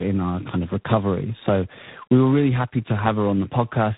in our kind of recovery. So we were really happy to have her on the podcast